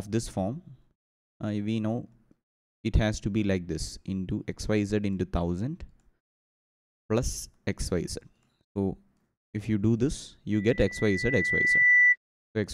of this form, uh, we know it has to be like this into x, y, z into 1000 plus xyz. So if you do this, you get xyz xyz. So